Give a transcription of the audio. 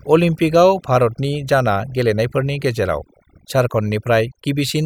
अलंपिकआव भारतनि जाना गेलेनायफोरनि गेजेराव झारखंडनिफ्राय गिबिसिन